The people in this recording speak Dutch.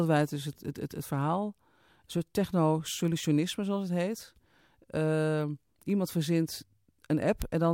wereldwijd dus het, het, het, het verhaal. Een soort technosolutionisme, zoals het heet. Ehm, iemand verzint een app en dan